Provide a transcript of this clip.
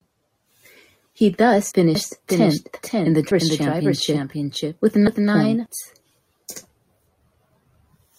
He thus finished tenth in the Drivers' Championship with nine points.